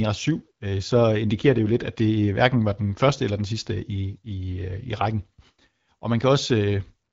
7, øh, så indikerer det jo lidt, at det hverken var den første eller den sidste i, i, øh, i rækken. Og man kan også øh,